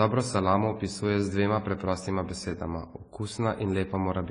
Dobro salamo opisuje z dvema preprostima besedama: 'Okusna in lepa mora